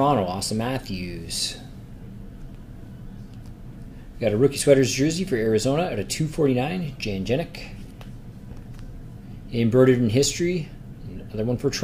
Toronto, Auston Matthews. got a rookie sweaters jersey for Arizona at a 249, Jan Jenik. Embroidered in History. Another one for